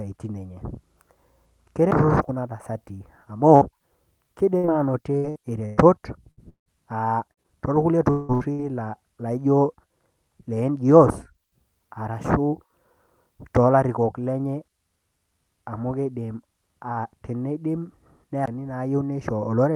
isiaitin enye ,keret turur Kuna tasati amu kidimi aanoto iretot torkulie tururi laijo le NGOs ashua toolarikok lenye, amu teneeta ropiyiani nayieu neisho olorere